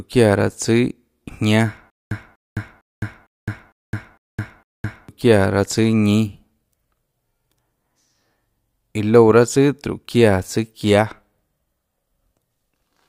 çiáã raâ tsùâ jñánâ, çiáã raâtsùâ ñínâ, iã loúã raâ tsùàtróhå çiáã tsùâ çiáâ,